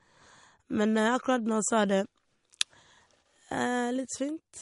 Men akkurat nå så er det litt fint.